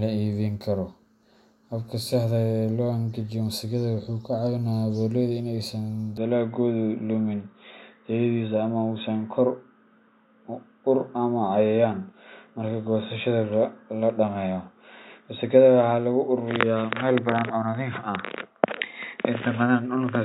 la iibin karo. Habka saxda ah ee loo angajiyo masagada wuxuu ka caawinayaa beeraleyda in aysan dalaggoodu lumin tayadiisa ama uusan ka koro ur ama cayayaan. Marka goosashada la dhammeeyo, masagada waxaa lagu ururiyaa meel bannaan oo nadiif ah, inta badanna dhulka